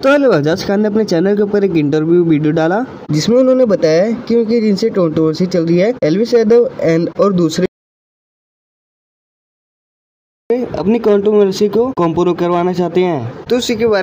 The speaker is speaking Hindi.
तो हेलो एजाज खान ने अपने चैनल के ऊपर एक इंटरव्यू वीडियो डाला जिसमें उन्होंने बताया कि उनकी जिनसे कॉन्ट्रोवर्सी चल रही है एलवी यादव एंड और दूसरे करके अपनी कॉन्ट्रोवर्सी को कॉम्प्रो करवाना चाहते हैं तो उसी के